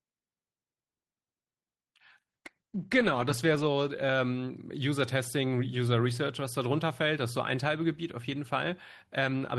Genau, das wäre so ähm, User Testing, User Research, was da drunter fällt. Das ist so ein Teilgebiet auf jeden Fall. Ähm, aber